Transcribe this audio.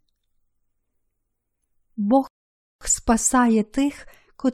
Бог спасає тих, котрі